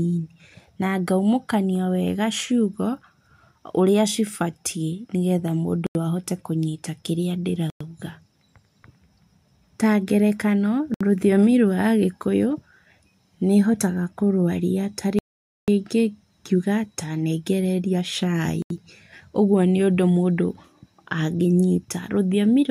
Na ngaumũkania wega ciugo, ũrĩa cĩbatiĩ, nĩgetha mũndũ ahote kũnyita kĩrĩa ndĩrauga. Ta ngerekano, rũthiomi rwa agĩkũyũ, nĩhotaga kũrwaria tarĩngĩ ngiuga ta nengereria cai, ũguo nĩ ũndũ mũndũ angĩnyita. Ruthiomi